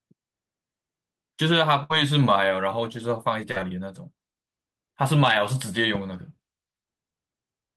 就是它不会是买了，然后就是放在家里的那种，它是买了是直接用的那个。